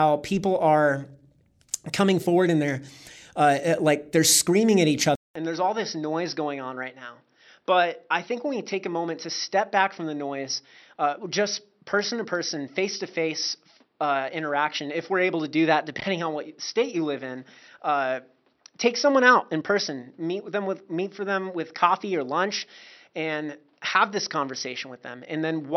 people are coming forward and they're uh, like they're screaming at each other, and there's all this noise going on right now. But I think when we take a moment to step back from the noise, uh, just person to person, face to face uh, interaction, if we're able to do that, depending on what state you live in uh, take someone out in person, meet with them with meet for them with coffee or lunch and have this conversation with them and then